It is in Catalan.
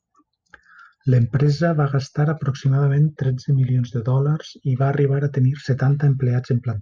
L'empresa va gastar aproximadament tretze milions de dòlars i va arribar a tenir setanta empleats en